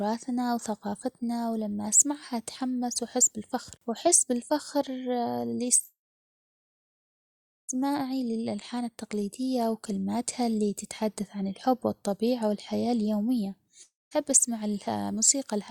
تراثنا وثقافتنا ولما أسمعها أتحمس وأحس بالفخرلاستماعي للألحان التقليدية وكلماتها اللي تتحدث عن الحب والطبيعة والحياة اليومية، أحب أسمع الموسيقى